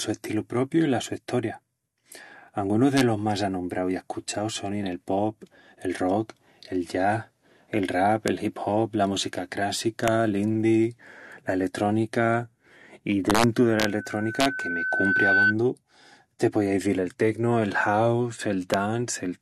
su estilu propiu i la su estoria. Angunus delos más anombraus i ascuchaus sonin el pop, el rock, el jazz, el rap, el hip hop, la música crássica, l'indie, la eletrónica... I drentu dela eletrónica, que me cumpri abondu, te poía izil el techno, el house, el dance, el